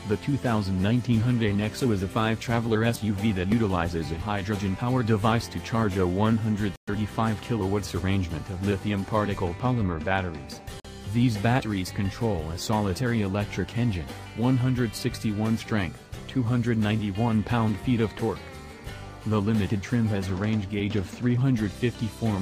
The 2019 Hyundai Nexo is a five-traveler SUV that utilizes a hydrogen power device to charge a 135 kilowatts arrangement of lithium particle polymer batteries. These batteries control a solitary electric engine, 161 strength, 291 pound-feet of torque, the limited trim has a range gauge of 354